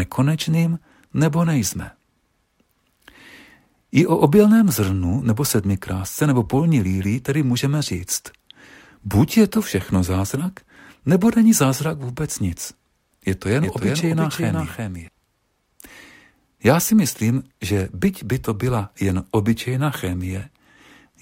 nekonečným, nebo nejsme. I o obilném zrnu, nebo sedmikrásce, nebo polní lílí tedy můžeme říct, buď je to všechno zázrak, nebo není zázrak vůbec nic. Je to jen obyčejná chemie. Já si myslím, že byť by to byla jen obyčejná chemie,